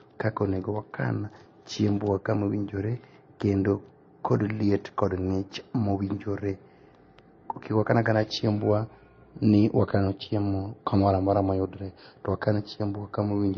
kaka onego wakan chiembwa kamowinjore, kendo kod liet kod ng'ich mowinjore. Kik wakan akana chiembwa ni wakano chiemo, kamora mora moyudre, to wakan chiembwa kamowinjore